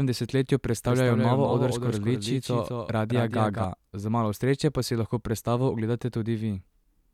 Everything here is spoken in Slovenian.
desetletju predstavljajo novo odrsko različico Radia Ga Ga, z malo sreče pa si lahko predstavo ogledate tudi vi!